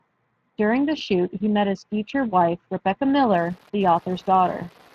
During the shoot he met his future wife, Rebecca Miller, the author's daughter.